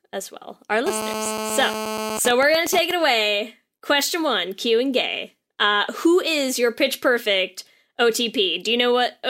as well, our listeners. So so we're going to take it away. Question one: Q and Gay. Uh, who is your pitch perfect OTP? Do you know what